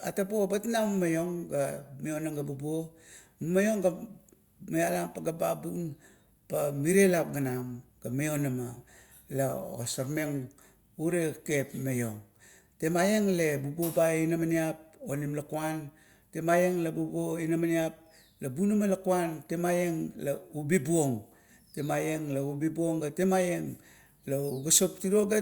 bai una mumaiong ga maionang ga bubuo. Mumaiong ga malalam pageap ba bung, pa mire la ganam la maionama la ogosarmeng ure kekep maiong. Temaieng lebubuo ba inamaniap onim lakuan, temaieng la bubuo inamaniap la bunama lukuan temaieng la ubibuong, temaieng la ubi buong. Temaieng la ugosor tiro gat,